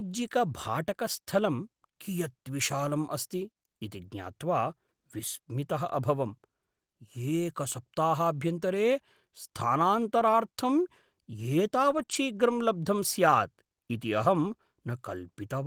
वाणिज्यिकभाटकस्थलं कियत् विशालम् अस्ति इति ज्ञात्वा विस्मितः अभवम्, एकसप्ताहाभ्यन्तरे स्थानान्तरार्थम् एतावत् शीघ्रं लब्धं स्याद् इति अहं न कल्पितवान्